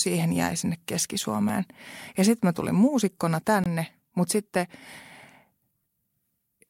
siihen jäi sinne Keski-Suomeen. Ja sitten mä tulin muusikkona tänne, mutta sitten